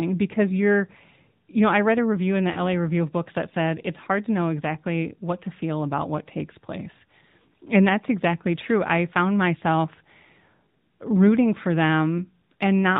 because you're you know, I read a review in the LA Review of Books that said it's hard to know exactly what to feel about what takes place. And that's exactly true. I found myself rooting for them and not